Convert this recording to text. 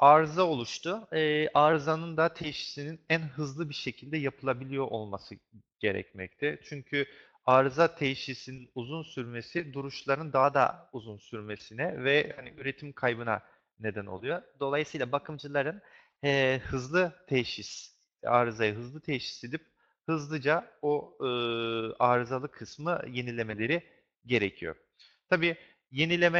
arıza oluştu. E, arızanın da teşhisinin en hızlı bir şekilde yapılabiliyor olması gerekmekte. Çünkü arıza teşhisinin uzun sürmesi duruşların daha da uzun sürmesine ve hani üretim kaybına neden oluyor. Dolayısıyla bakımcıların e, hızlı teşhis, arızayı hızlı teşhis edip hızlıca o e, arızalı kısmı yenilemeleri gerekiyor. Tabii yenileme